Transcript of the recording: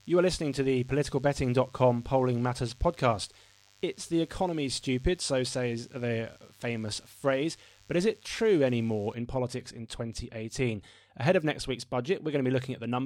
You are listening to the politicalbetting.com Polling Matters podcast. It's the economy, stupid, so says the famous phrase, but is it true anymore in politics in 2018? Ahead of next week's budget, we're going to be looking at the